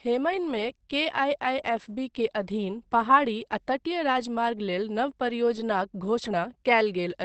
हेमनिमे KIIFB के अधीन पहाड़ी आ तटीय राजमार्ग लेल नव परियोजनाक घोषणा कयल गेल